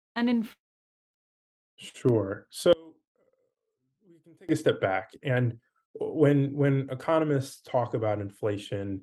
and inflation. Sure. So uh, we can take a step back and when when economists talk about inflation